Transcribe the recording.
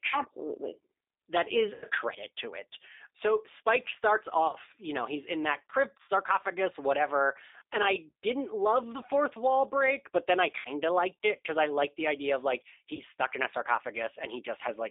absolutely that is credit to it. So Spike starts off, you know, he's in that crypt, sarcophagus, whatever. And I didn't love the fourth wall break, but then I kind of liked it because I liked the idea of like he's stuck in a sarcophagus and he just has like